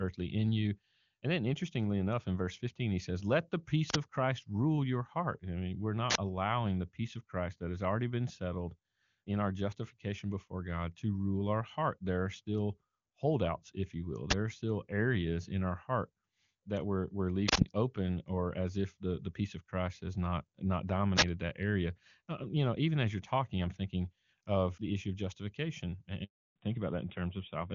earthly in you. And then interestingly enough, in verse 15, he says, Let the peace of Christ rule your heart. I mean, we're not allowing the peace of Christ that has already been settled in our justification before God to rule our heart. There are still holdouts, if you will. There are still areas in our heart that we're we're leaving open or as if the the peace of Christ has not not dominated that area. Uh, um, you know, even as you're talking, I'm thinking of the issue of justification, and, think about that in terms of